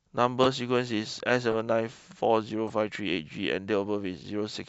number sequence is S zero nine four zero five three eight G and date of birth is zero six